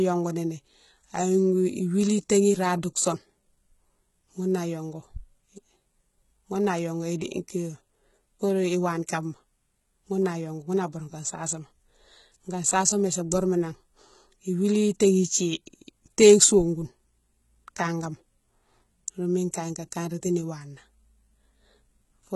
yongouni ni, ayongouni wili taghi rare di soune ghounné a yongou, ghounné yongou pour iwane kane ghounné yongou, ghounné a boure fo sasima, ka sasoma isa bour mi nan iwili taghi thine, taghi sogoune kagama ghounou mine kaye ka kanratine wana fo